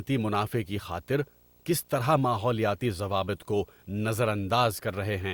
منافع کی خاطر کس طرح ماحولیاتی ضوابط کو نظر انداز کر رہے ہیں۔